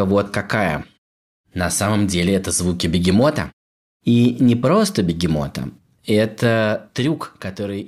вот какая. На самом деле это звуки бегемота. И не просто бегемота. Это трюк, который